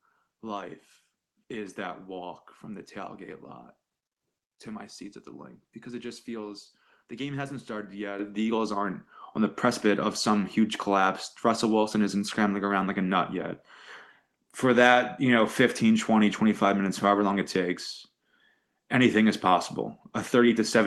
life is that walk from the tailgate lot to my seats at the Linc because it just feels the game hasn't started yet. The Eagles aren't on the precipice of some huge collapse. Russell Wilson isn't scrambling around like a nut yet. For that, you know, 15, 20, 25 minutes, however long it takes, anything is possible. A 30 to 7